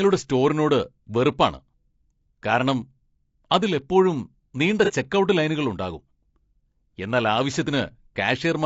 നിങ്ങളുടെ സ്റ്റോറിനോട് വെറുപ്പാണ്, കാരണം അതിൽ എപ്പോഴും നീണ്ട ചെക്ക്ഔട്ട് ലൈനുകൾ ഉണ്ടാകും, എന്നാൽ ആവശ്യത്തിന് കാഷ്യർമാർ